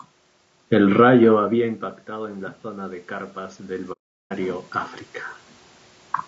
El rayo había impactado en la zona de carpas del Balneario Afrika.